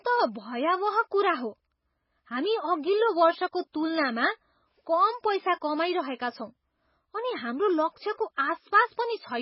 त भयावह कुरा हो! हामी अघिल्लो वर्षको तुलनामा कम पैसा कमाइरहेका छौँ अनि हाम्रो लक्ष्यको आसपास पनि छैनौँ।